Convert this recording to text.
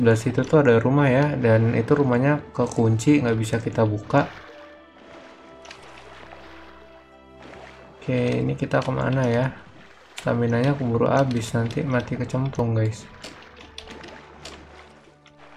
sebelah situ tuh ada rumah ya dan itu rumahnya kekunci nggak bisa kita buka. Oke, ini kita kemana ya? nya keburu habis nanti mati kecemplung guys.